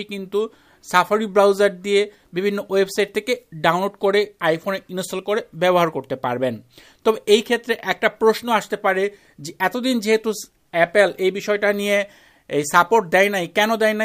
কিন্তু safari browser দিয়ে বিভিন্ন ওয়েবসাইট থেকে ডাউনলোড করে আইফোনে ইনস্টল করে ব্যবহার করতে পারবেন তবে এই ক্ষেত্রে একটা প্রশ্ন আসতে পারে যে এতদিন যেহেতু অ্যাপেল এই বিষয়টা নিয়ে এই সাপোর্ট দেয় নাই কেন দেয়